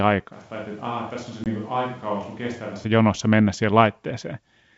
aikaa? Tai että, aha, tässä on se niin kuin aikakauas, sulla kestää tässä jonossa mennä siihen laitteeseen.